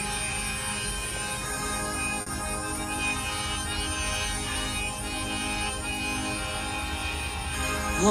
हो